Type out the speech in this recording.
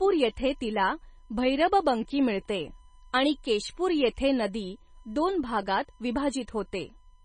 येथे तिला भैरबबंकी मिळते आणि केशपूर येथे नदी दोन भागांत विभाजित होते.